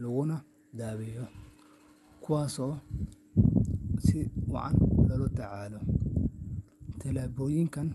laguna daaweeyo. Tallaabooyinkan